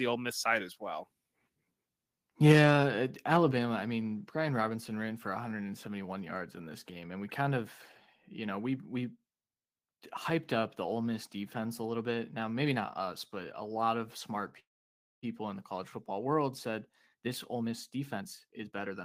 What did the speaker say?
the Ole Miss side as well? Yeah, uh, Alabama. I mean, Brian Robinson ran for 171 yards in this game, and we kind of, you know, we we hyped up the Ole Miss defense a little bit. Now, maybe not us, but a lot of smart people in the college football world said this Ole Miss defense is better than